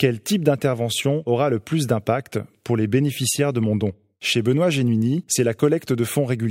Quel type d'intervention aura le plus d'impact pour les bénéficiaires de mon don chez Benoît Genuini, c'est la collecte de fonds réguliers.